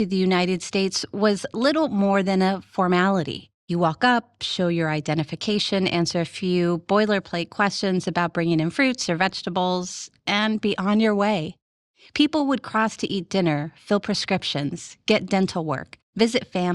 the United States was little more than a formality. You walk up, show your identification, answer a few boilerplate questions about bringing in fruits or vegetables, and be on your way. People would cross to eat dinner, fill prescriptions, get dental work, visit family,